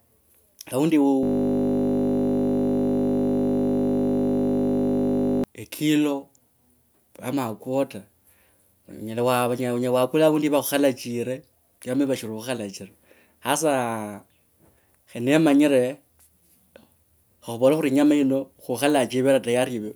aundi yiwe ekilo ama a quarter, onyela wa onyela wakula aundi yova khukhalachire yinyama yavashiri khukhalachira hasa khenemanyiro yinyama yavashiri khukhalachira